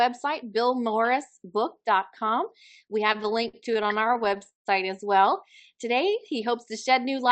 website, billmorrisbook.com. We have the link to it on our website as well. Today, he hopes to shed new